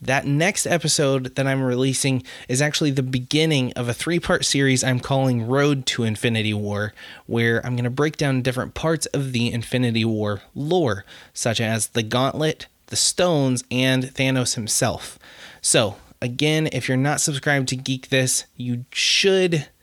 that next episode that I'm releasing is actually the beginning of a three part series I'm calling Road to Infinity War, where I'm going to break down different parts of the Infinity War lore, such as the Gauntlet, the stones, and Thanos himself. So, again, if you're not subscribed to Geek This, you should